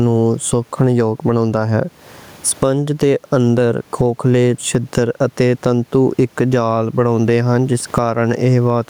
نوں سوکھن یوگ بناوندا ہے سپنج دے اندر۔ کھوکھلے چھِدر اتے تنتو ایک جال بناؤندے ہن جس کارن۔ ایہ